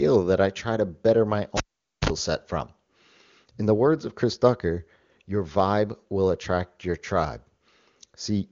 that I try to better my set from. In the words of Chris Ducker, your vibe will attract your tribe. See,